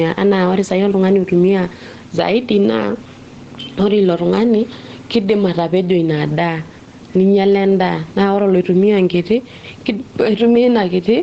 anaa ore sai oltung'ani oitumia zaidi naa ore ilo tung'ani naa kidim atapejo ina daa ninyiala endaa naa ore oloitumia enkiti kidim aitumia inakiti